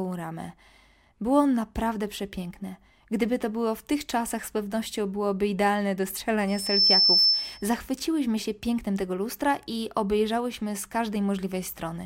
ramę. Było on naprawdę przepiękne. Gdyby to było w tych czasach, z pewnością byłoby idealne do strzelania selfiaków. Zachwyciłyśmy się pięknem tego lustra i obejrzałyśmy z każdej możliwej strony.